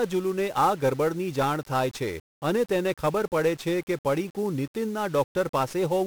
સોમયાજુલુને આ ગરબડની જાણ થાય છે અને તેને ખબર પડે છે કે પડીકું નીતિનના ડૉક્ટર પાસે હોવું